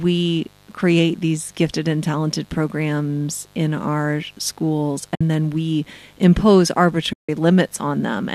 we create these gifted and talented programs in our schools and then we impose arbitrary limits on them